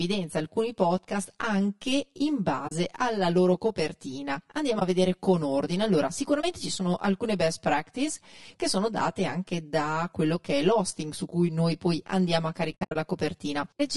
evidenza alcuni podcast anche in base alla loro copertina. Andiamo a vedere con ordine. Allora, sicuramente ci sono alcune best practice che sono date anche da quello che è l'hosting su cui noi poi andiamo a caricare la copertina.